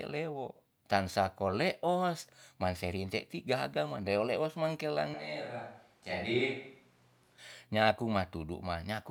lewo, tan sako leos ma se rinte ti gaga man leo leos mangkela nera. jadi nyaku ma tudu ma, nyaku